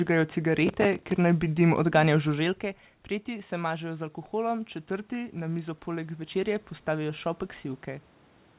prižigajo cigarete, ker naj bi dim odganjal žuželke, tretji se mažejo z alkoholom, četrti na mizo poleg večerje postavijo šopek sivke ...